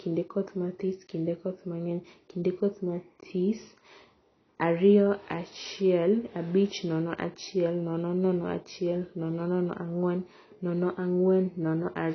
kinde koth mathis, kinde koth mangeny, kinde koth mathis I ariyo ahiel achiel abich nono achiel nono nono achiel nono nono ang'wen nono angwen nono II